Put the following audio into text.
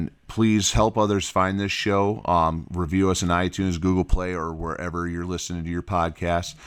please help others find this show. Um, review us in iTunes, Google Play, or wherever you're listening to your podcast.